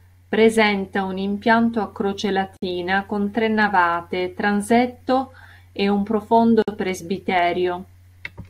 Presenta un impianto a croce latina con tre navate, transetto e un profondo presbiterio.